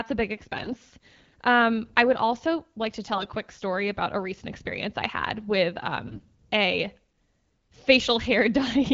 a big expense. Um, I would also like to tell a quick story about a recent experience I had with um, a facial hair dyeing